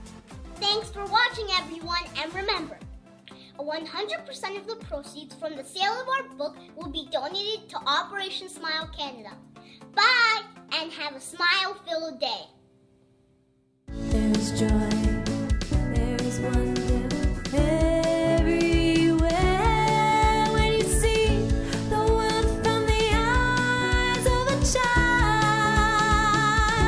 Thanks for watching everyone and remember, 100% of the proceeds from the sale of our book will be donated to Operation Smile Canada. Bye and have a smile-filled day. There's joy.